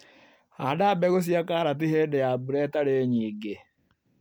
Handa mbegũ cia karati hĩndĩ ya mbura ĩtarĩ nyingĩ.